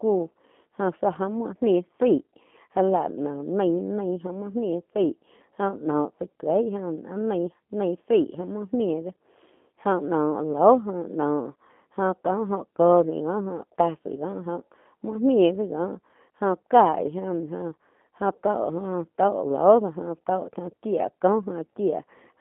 kúh jóh zá joh muo nih zái já la no nain-nain óh muo ni zaíh jó noh tsá kieg jóh áh nai-nai zaig óh mui ní joh noh lóh noh jo có óh cole có óh tsá có muo nih do ko joh cain joh náh, jo-ho oh tó lóh do joh tó chia kóh go chia